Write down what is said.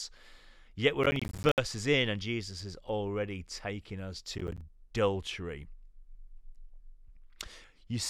yet we're only verses in, and Jesus is already taking us to adultery adultery. You